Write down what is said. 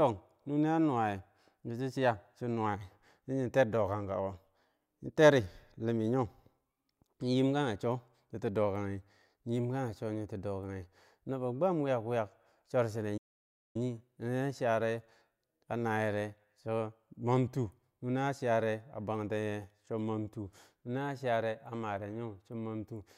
don nyo cochi matiye, nune a nuwa yeh, di chi shiyah chi nuwa ye, di yin ter dokankako, yin teri limiyo di yi yim kage cho, yiki dokagi yi yim kage cho, yiki dokagi, nibo kwab wiyak wiyak chor chinen yi, ki nu cha chiyari cha nayere di chonmam tu, nu ne cha chiyari cha bwang ten yeh di chonmam tu, nu ne cha chiyari cha maniyo di chonmam tu,